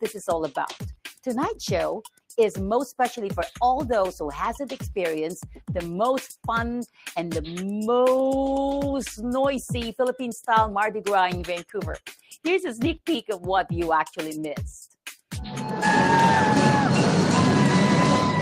this is all about. Tonight's show is most especially for all those who hasn't experienced the most fun and the most noisy Philippine-style Mardi Gras in Vancouver. Here's a sneak peek of what you actually missed.